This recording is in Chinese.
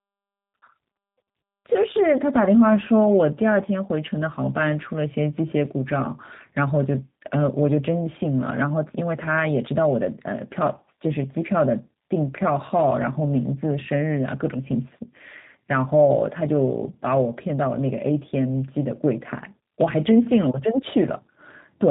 就是他打电话说我第二天回程的航班出了些机械故障，然后就呃我就真信了，然后因为他也知道我的呃票就是机票的订票号，然后名字、生日啊各种信息，然后他就把我骗到了那个 ATM 机的柜台，我还真信了，我真去了。对，